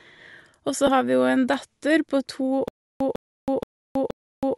Og så har vi jo en datter på to i